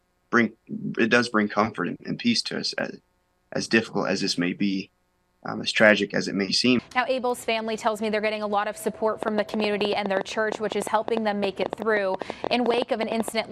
bring, it does bring comfort and, and peace to us as, uh, as difficult as this may be um, as tragic as it may seem. Now, Abel's family tells me they're getting a lot of support from the community and their church, which is helping them make it through. In wake of an incident